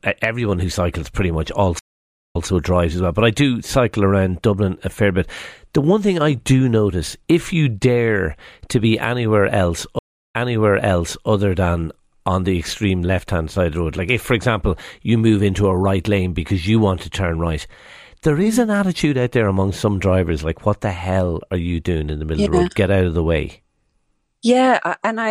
everyone who cycles pretty much also drives as well but i do cycle around dublin a fair bit the one thing i do notice if you dare to be anywhere else other than on the extreme left hand side of the road like if for example you move into a right lane because you want to turn right there is an attitude out there among some drivers like what the hell are you doing in the middle yeah. of the road get out of the way yeah, and